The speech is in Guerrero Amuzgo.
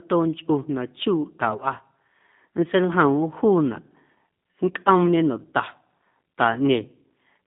cantoonchꞌu na chuuꞌ tawꞌaa nntseiljoomꞌm juunaꞌ nncꞌoomñe nomta taꞌñeeⁿ